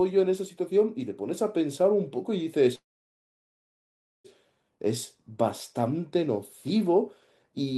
yo en esa situación y te pones a pensar un poco y dices, es bastante nocivo y,